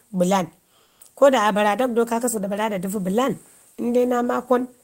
bəlan, ko da aa bara daguidau da dəru bəlani in dai naa maakon